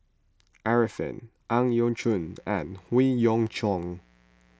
Arifin Ang Yau Choon and Howe Yoon Chong